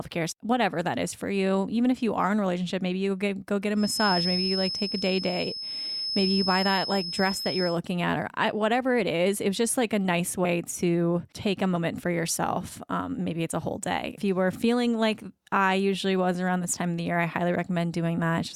care, whatever that is for you. Even if you are in a relationship, maybe you go get, go get a massage, maybe you like take a day date maybe you buy that like dress that you were looking at or I, whatever it is. It was just like a nice way to take a moment for yourself. Um, maybe it's a whole day. If you were feeling like I usually was around this time of the year, I highly recommend doing that. It's just